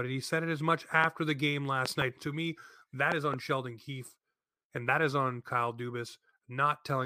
it. He said it as much after the game last night. To me, that is on Sheldon Keefe and that is on Kyle Dubas not telling